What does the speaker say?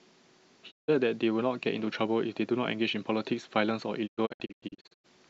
he added that they would not get into trouble if they do not engage in politics violence or illegal activities